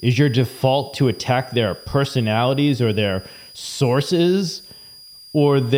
Is your default to attack their personalities or their sources or their